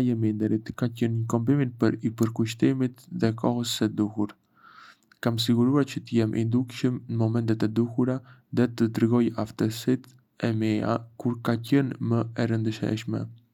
Faleminderit! Ka qenë një kombinim i përkushtimit dhe kohës së duhur. Kam siguruar çë të jem i dukshëm në momentet e duhura dhe të tregoj aftësitë e mia kur ka qenë më e rëndësishme.